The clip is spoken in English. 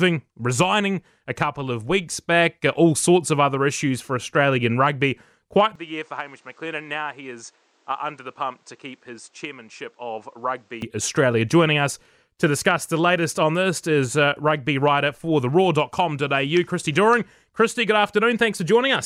resigning a couple of weeks back, uh, all sorts of other issues for Australian rugby. Quite the year for Hamish McLennan. Now he is uh, under the pump to keep his chairmanship of Rugby Australia. Joining us to discuss the latest on this is uh, rugby writer for the roar.com.au, Christy Doran. Christy, good afternoon. Thanks for joining